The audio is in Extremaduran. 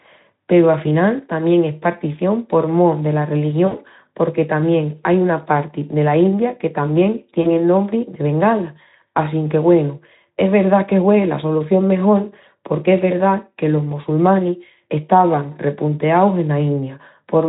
peru afinal tamién es partición por mó dela religión porque tamién ai una parti dela India que tamién tien el nombri de Bengala, assinque, güenu, es verdá que hue la solución mejol porque es verdá que los mossulmanis estavan repunteaus ena India por